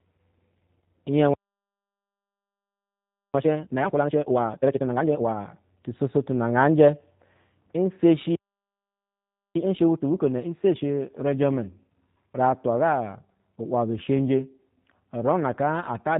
Iya she iya kula ne she uwa tiretuna nhaje uwa tusoso tuna ngeije, nshehi nshe butu bukona seshe rata gau wasa sheje urina haa a ta